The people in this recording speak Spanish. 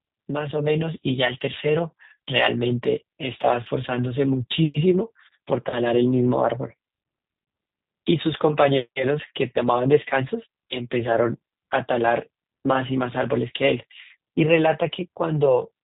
más o menos, y ya el tercero realmente estaba esforzándose muchísimo por talar el mismo árbol. y sus compañeros que tomaban descansos empezaron a talar más y más árboles que él. Y relata que cuando